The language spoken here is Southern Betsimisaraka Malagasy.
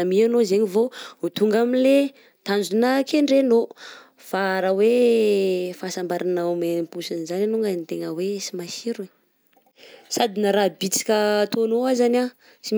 my anao zegny vô tonga amin'le tanjona kendrenao, fa ra oe fahasambarana ome-posiny zany alongany, de tegna hoe sy masiro e, sady na raha bisika ataonao azany a, sy